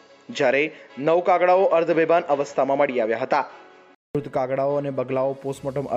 જ્યારે નવ કાગડાઓ અર્ધબેભાન અવસ્થામાં મળી આવ્યા હતા મૃત કાગડાઓ અને બગલાઓ પોસ્ટમોર્ટમ